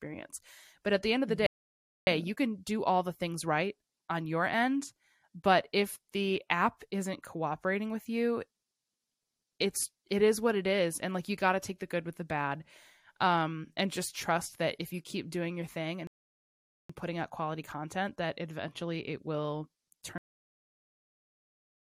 experience. But at the end of the day, mm-hmm. you can do all the things right on your end, but if the app isn't cooperating with you, it's it is what it is and like you got to take the good with the bad. Um, and just trust that if you keep doing your thing and putting out quality content that eventually it will turn kind